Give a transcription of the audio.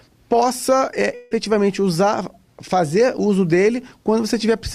possa é, efetivamente usar, fazer uso dele quando você estiver